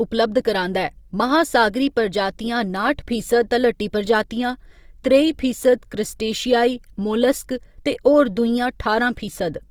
उपलब्ध करांदा ऐ, महासागरी प्रजातियां नाठ फीसद तलहटी प्रजातियां त्रई फीसद, क्रस्टेशियाई, मोलस्क ते होर दूइयां ठारां फीसद।